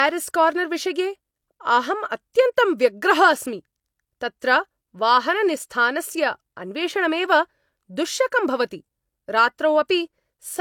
प्यारीस्कार्नर् विषये अहम् अत्यन्तं व्यग्रः अस्मि।,तत्र वाहननिस्थानस्य अन्वेषणमेव दुश्शकं भवति, रात्रौ अपि